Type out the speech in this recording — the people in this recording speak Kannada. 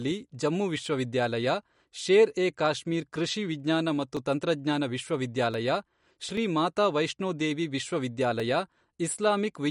ಜಮ್ಮು ವಿಶ್ವವಿದ್ಯಾಲಯ, ಶೇರ್ ಎ ಕಾಶ್ಮೀರ್ ಕೃಷಿ ವಿಜ್ಞಾನ ಮತ್ತು ತಂತ್ರಜ್ಞಾನ ವಿಶ್ವವಿದ್ಯಾಲಯ, ಶ್ರೀ ಮಾತಾ ವೈಷ್ಣೋ ದೇವಿ ವಿಶ್ವವಿದ್ಯಾಲಯ, ಇಸ್ಲಾಮಿಕ್